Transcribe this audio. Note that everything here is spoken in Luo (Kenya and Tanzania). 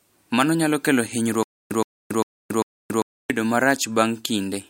Mano nyalo kelo hinyruok bedo marach bang’ kinde).